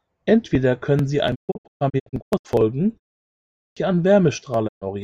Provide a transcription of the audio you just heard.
Entweder können sie einem vorprogrammierten Kurs folgen sich an Wärmestrahlern